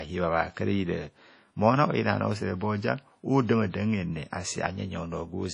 hibha bha ha kara bhira oyina bhanor usere boja hodamadam hene bor asi anye yia onor gwo